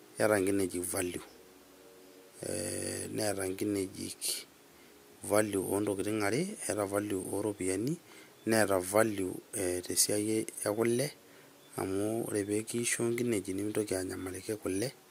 keeta nkinejik value , value, oontokitin are ,value oropiyiani neeta value tesiai ekule amu ore peekisho nkineji nemintoki anyamaliki kule .